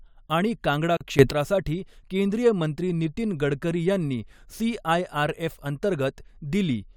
आणि कांगडा क्षेत्रासाठी केंद्रीय मंत्री नितीन गडकरी यांनी सीआयआरएफअंतर्गत दिली